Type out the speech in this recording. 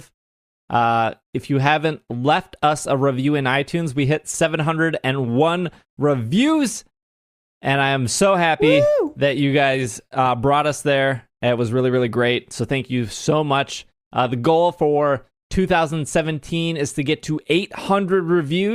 Uh, if you haven't left us a review in iTunes, we hit 701 reviews and I am so happy Woo! that you guys uh, brought us there. It was really, really great. So thank you so much. Uh, the goal for 2017 is to get to 800 reviews.